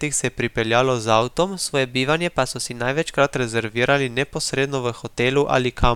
se je pripeljalo z avtom, svoje bivanje pa so si največkrat rezervirali neposredno v hotelu ali